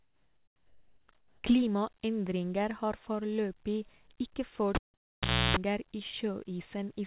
Klimaendringer har foreløpig ikke ført endringer i sjøisen